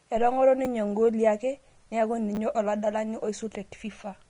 Etang'oro ninye ggoli are niaku ninye oladalani oisul te fifa